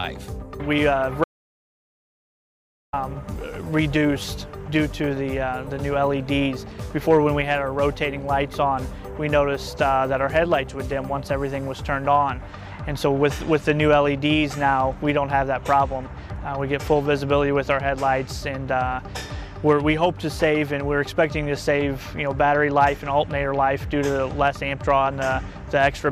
life. We uh, um, reduced due to the, uh, the new LEDs. Before when we had our rotating lights on, we noticed uh, that our headlights would dim once everything was turned on. And so with, with the new LEDs now, we don't have that problem. Uh, we get full visibility with our headlights and uh, we hope to save and we're expecting to save you know battery life and alternator life due to the less amp draw and the, the extra